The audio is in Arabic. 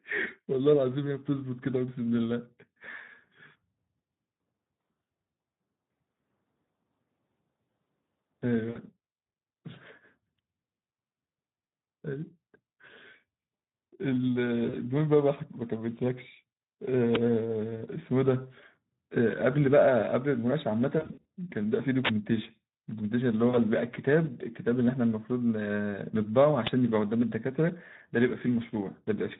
والله العظيم هي بتظبط كده اقسم بالله ايوه أيوة. ال- المهم بقى ما حك- ما كملتلكش آه، اسمه ده آه، قبل بقى قبل المناقشه عامه كان بقى في دوكيومنتيشن الدوكيومنتيشن اللي هو اللي بقى الكتاب الكتاب اللي احنا المفروض ن- نطبعه عشان يبقى قدام الدكاتره ده اللي بيبقى فيه المشروع ده بيبقى فيه